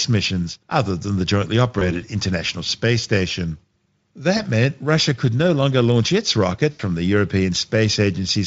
missions other than the jointly operated International Space Station. That meant Russia could no longer launch its rockets from the European Space Agency's